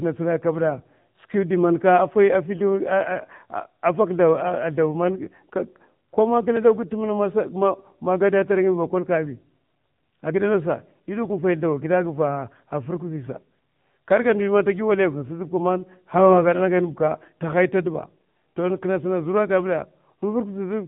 ko man kina sldaw gid tin mana mamasa a kwalkabi a gida nasa yidakwa in fai sldawa gida a gid firkuzi s aka rika ndi man ta gi wali a vin a firkuzisa karika ndi man tagi wali vin sat ba halaw ka aka gadan ahina dibba to kina tsina zura kabida infirkuzi sata